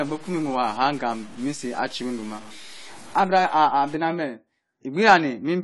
ogbekwu mun woya ham min chin boma abara abina-meh egbera meh meh